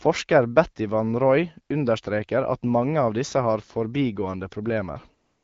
Forsker Betty van Roy understreker at mange av disse har forbigående problemer.